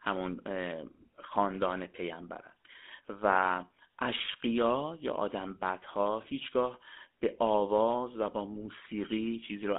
همون خاندان پیمبرن و اشقیا یا آدم بدها هیچگاه به آواز و با موسیقی چیزی رو